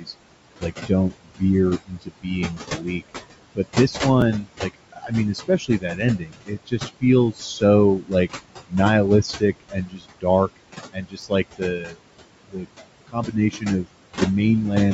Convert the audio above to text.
like don't veer into being bleak but this one like i mean especially that ending it just feels so like nihilistic and just dark and just like the the combination of the mainland